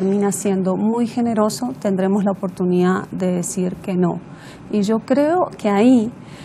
termina siendo muy generoso, tendremos la oportunidad de decir que no. Y yo creo que ahí